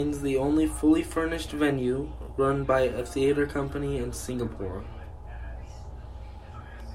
the only fully furnished venue run by a theatre company in Singapore.